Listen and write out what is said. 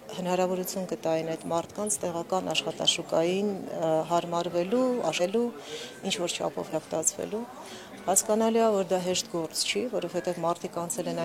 հնարավորություն կտային այդ մարդկանց տեղական աշխատաշուկային հարմարվելու, գտնելու, ինչ որ չափով ադապտացվելու։ Հասկանալի է, որ դա հեշտ գործ չի, որովհետև մարդիկ անցել են